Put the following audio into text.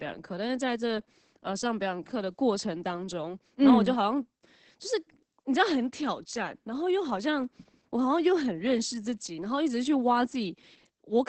表演课。但是在这呃上表演课的过程当中，然后我就好像就是你知道很挑战，然后又好像我好像又很认识自己，然后一直去挖自己。我